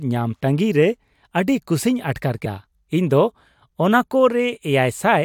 ᱧᱟᱢ ᱛᱟᱹᱜᱤᱭ ᱨᱮ ᱟᱹᱰᱤ ᱠᱩᱥᱤᱧ ᱟᱴᱠᱟᱨ ᱠᱮᱫᱟ ᱾ ᱤᱧ ᱫᱚ ᱚᱱᱟᱠᱚ ᱨᱮ ᱮᱭᱟᱭ ᱥᱟᱭ